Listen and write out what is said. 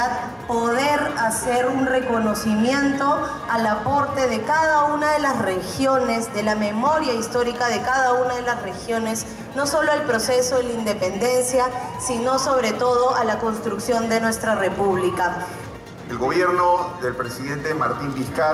poder hacer un reconocimiento al aporte de cada una de las regiones, de la memoria histórica de cada una de las regiones, no solo al proceso de la independencia, sino sobre todo a la construcción de nuestra república. El gobierno del presidente Martín Vizcarra,